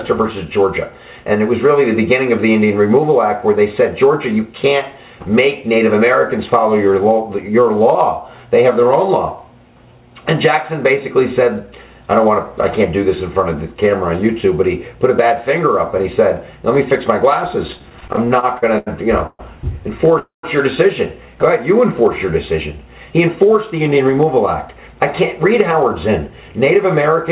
versus Georgia. And it was really the beginning of the Indian Removal Act where they said, Georgia, you can't make Native Americans follow your, your law. They have their own law. And Jackson basically said, I don't want to, I can't do this in front of the camera on YouTube, but he put a bad finger up and he said, let me fix my glasses. I'm not going to, you know, enforce your decision. Go ahead, you enforce your decision. He enforced the Indian Removal Act. I can't read Howard Zinn. Native Americans